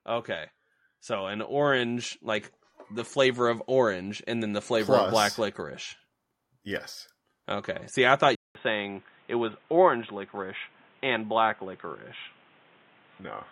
Okay, so an orange, like the flavor of orange, and then the flavor Plus, of black licorice. Yes. Okay. See, I thought you were saying it was orange licorice and black licorice. No,